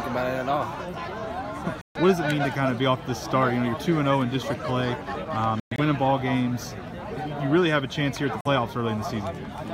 about it at all what does it mean to kind of be off the start? You know, you're 2 0 in district play, um, you're winning ball games you really have a chance here at the playoffs early in the season.